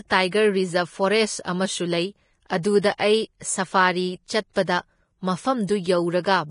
tiger ꯔꯤꯖꯥꯔꯕ forest ꯑꯃꯁꯨ ꯂꯩ, ꯑꯗꯨꯗ ꯑꯩ ꯁꯐꯥꯔꯤ ꯆꯠꯄꯗ ꯃꯐꯝꯗꯨ ꯌꯧꯔꯒ